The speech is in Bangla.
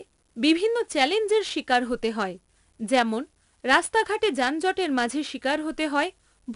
বিভিন্ন চ্যালেঞ্জের শিকার হতে হয় যেমন রাস্তাঘাটে যানজটের মাঝে শিকার হতে হয়